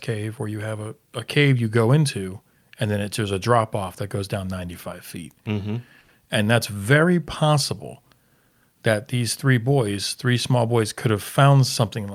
Cave, where you have a, a cave you go into and then it's, there's a drop off that goes down 95 feet. Mm-hmm. And that's very possible that these three boys, three small boys, could have found something